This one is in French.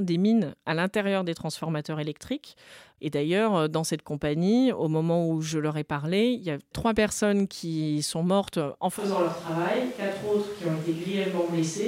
des mines à l'intérieur des transformateurs électriques. Et d'ailleurs, euh, dans cette compagnie, au moment où je leur ai parlé, il y a trois personnes qui sont mortes en faisant leur travail, quatre autres qui ont été grièvement blessées